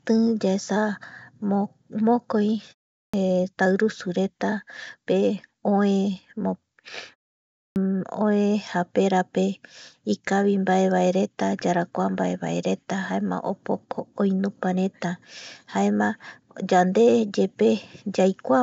yaesa mokoi mokoi tairusueretape oe oe japerape ikavimbaereta yarakuambae vaereta jaema opoko oinupareta jaema yandeyepe yaikua